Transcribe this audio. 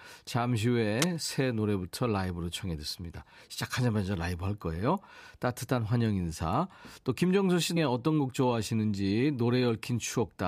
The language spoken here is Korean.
잠시 후에 새 노래부터 라이브로 청해 듣습니다. 시작하자마자 라이브 할 거예요. 따뜻한 환영 인사. 또 김종서 씨 어떤 곡 좋아하시는지 노래 얽힌 추억담